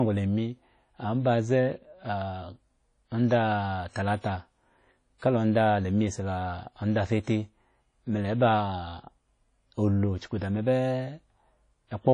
ngloami obaze ah onda ah ta lata kala onda alamise la onda asati me la eba ulu chuku da me ba ekpo